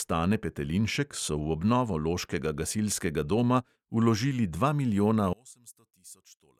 stane petelinšek so v obnovo loškega gasilskega doma vložili dva milijona osemsto tisoč